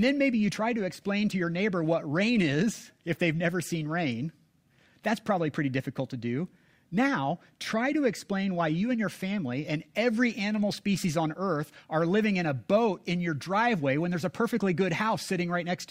then maybe you try to explain to your neighbor what rain is if they've never seen rain. That's probably pretty difficult to do. Now, try to explain why you and your family and every animal species on earth are living in a boat in your driveway when there's a perfectly good house sitting right next